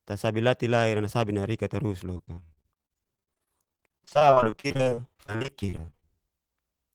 tasabi la te la ira nasabi narik tarus loka, sa waluk ira fanikir'a.